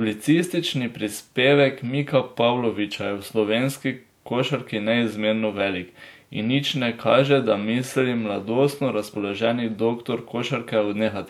Publicistični prispevek Mika Pavloviča je v slovenski košarki neizmerno velik, in nič ne kaže, da misli mladostno razpoloženi doktor košarke odnehati.